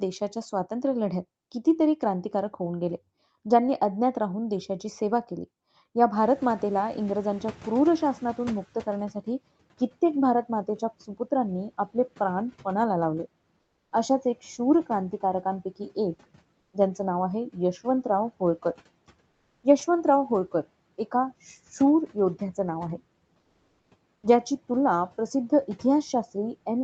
देशाच्या स्वातंत्र्य लढ्यात कितीतरी क्रांतिकारक होऊन गेले ज्यांनी अज्ञात राहून देशाची सेवा केली या भारत मातेला इंग्रजांच्या क्रूर शासनातून मुक्त करण्यासाठी कित्येक भारत मातेच्या सुपुत्रांनी आपले प्राण पणाला लावले अशाच एक शूर क्रांतिकारकांपैकी एक ज्यांचं नाव आहे यशवंतराव होळकर यशवंतराव होळकर एका शूर योद्ध्याचं नाव आहे ज्याची तुलना प्रसिद्ध इतिहासशास्त्री एन